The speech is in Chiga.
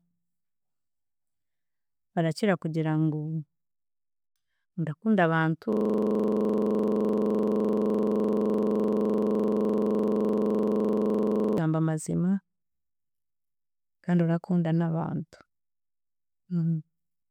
barakira kugira ngu ndakunda abantu, aragamba amaziima, kandi orakunda n’abantu.